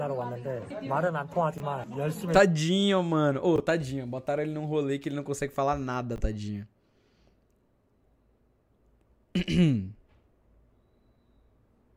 왔는데 말은 안 통하지만 열심히 Tadinho, mano. Ô, oh, tadinho. Botaram ele num rolê que ele não consegue falar nada, tadinho.